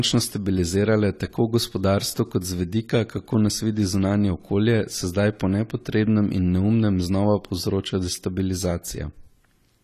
končno stabilizirale, tako v gospodarstvu, kot z vidika, kako nas vidi zunanje okolje, se zdaj po nepotrebnem in neumnem znova povzroča destabilizacija.